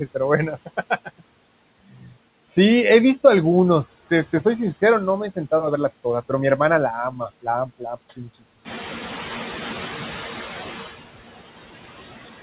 pero bueno. Sí, he visto algunos. Te, te soy sincero, no me he sentado a verla toda, pero mi hermana la ama, la ama, la ama sí, muchísimo.